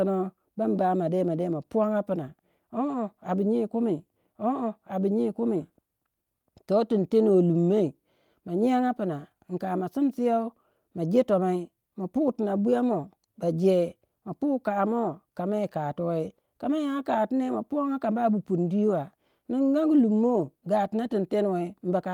yitonuh bam ba ma de ma puwanga puma ooh obu nyi kumi ooh obu nyi kumi toh tin tenoh lummoi ma nyianga puma inka ma sisseu ma je tomai ma pu tyina buya mou ba je, ma pu komou ka me kotu wei, kama ya katu ne ma puwanga kamba bu pundi wa mi in angi lumo ga tina tin tenwei mbaka